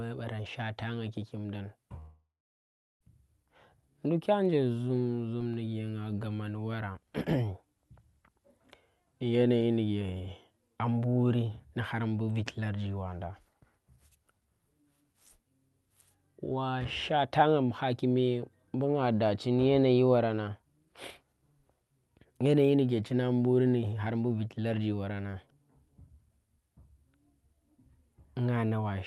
baran shatangah kikimdang, ndukyang nje zumzum ngike gnagama ndi wara yannayi ngike a buri ndi khar mbu vihti larji wanda, wa shwatanga hakime mbu ngah da chin yana yi waranang yanayi ngikechina mburini har mbu viti larji warana nga na wa